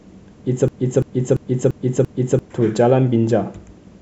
it's to Jalan Binja